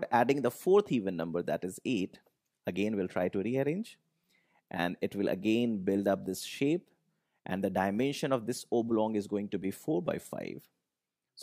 adding the fourth even number that is 8? Again we'll try to rearrange and it will again build up this shape and the dimension of this oblong is going to be 4 by 5. So